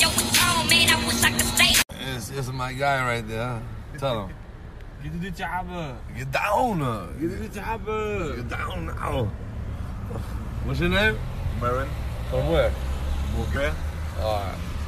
my guy right there. Tell him. Get the job. Get down. Get the job. Get down now. What's your name? Marin. From where? Bulgaria. Alright.